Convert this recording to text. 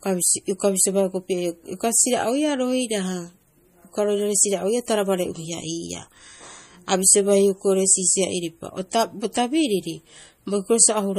Ioka bisioba hiokoo'i opii'a iokaa, ioka sira'oiaa roiraha, ioka roirare sira'oiaa taraba ree'uhia iiaa. A bisiobaa hioko'i oo'ore siisia'iripa, Bo tabiriri, boikiro sa o